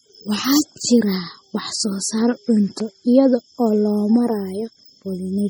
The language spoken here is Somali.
waxaa jira wax soo saar cunto iyada oo loo marayo pollination.